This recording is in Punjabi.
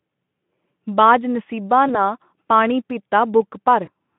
ਬਾਝ ਨਸੀਬਾਂ ਪਾਣੀ ਪੀਤਾ ਬੁੱਕ ਭਰ.